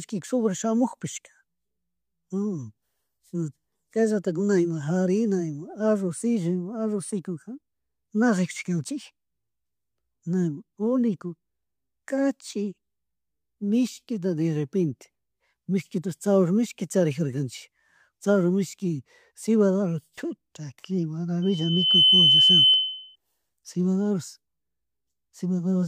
kushkika sobras shamugpishka shinalatik kay rato mana ima harian ima arrozcillo ima arroz secoka na rikushkanchika na ima uniko cachik mishkita derrepente, mishkitash tzawar mishkita charijarkanchi, tzawar mishkita cebada arroz chuta que maravilla mikuy por dios santo, cebada arroz, cebada